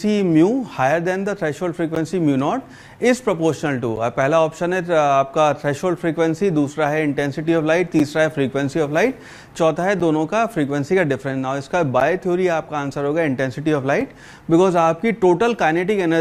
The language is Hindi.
mu higher than the threshold frequency mu not is proportional to पहला ऑप्शन है uh, आपका थ्रेशोल्ड फ्रीक्वेंसी दूसरा है इंटेंसिटी ऑफ लाइट तीसरा है फ्रीक्वेंसी ऑफ लाइट चौथा है दोनों का फ्रीक्वेंसी का डिफरेंस नाउ इसका बाय थ्योरी आपका आंसर होगा इंटेंसिटी ऑफ लाइट बिकॉज आपकी टोटल काइनेटिक